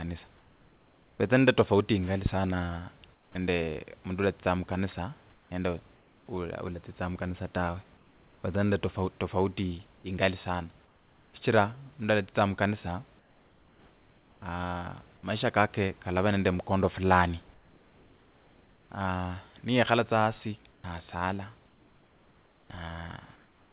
mukanisa. Khuvetsanga nende tofauti ingali sana nende mundu ulatsitsanga mukanisa nende uu ulatsitsanga mukanisa ta. Khuvetsanga nende tofauti. tofauti ingali sana. Shichira mundu ulatsitsanga mukanisa aa maisha kake kalava nende mkondo fulani. aaah niyekhala tsa yasi na sala na